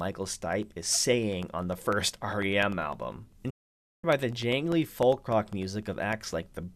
Michael Stipe is saying on the first REM album. by the jangly folk rock music of acts like The